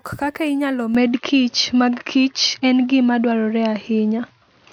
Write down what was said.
kaka inyalo med kichmag kichen gima dwarore ahinya.